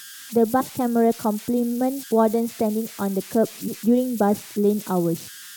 the bus camera complement wardens standing on the kerb during bus lane hours